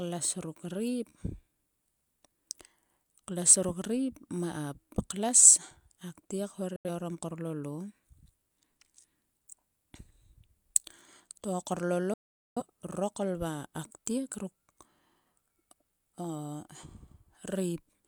kles ruk riek. Kles ruk riep kles. Aktiek hore oram korlolo. To korlolo rurokol va aktiek ruk o rrei.